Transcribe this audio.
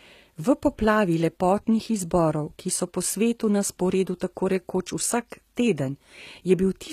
V poplavi lepotnih izborov, ki so po svetu na sporedu tako rekoč vsak teden, je bil